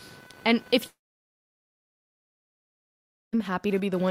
And if I'm happy to be the one